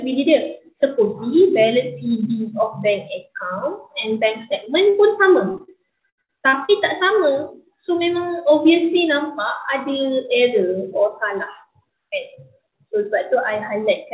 BD dia. Supposedly balance CD of bank accounts and bank statement pun sama. Tapi tak sama. So memang obviously nampak ada error or salah. Okay. So sebab tu I highlight